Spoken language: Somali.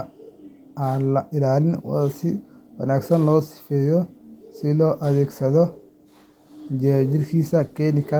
aan la ilaaliyin waa in si wanaagsan loo sifeeyaa si looga takhaluso jeermiska keeni kara